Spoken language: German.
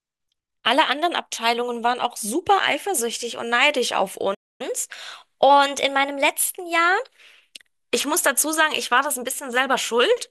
alle anderen Abteilungen waren auch super eifersüchtig und neidisch auf uns. Und in meinem letzten Jahr Ich muss dazu sagen, ich war das ein bisschen selber schuld.